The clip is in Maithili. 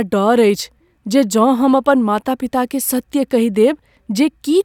डर अछि जे जँ हम अपन माता पिताकेँ सत्य कहि देब जे की